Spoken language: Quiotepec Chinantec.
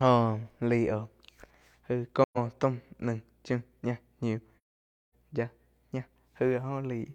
Jó laí óh, aí có, taum, naih chiu, ñá, ñiu, yia, ñá jaí áh jó laí.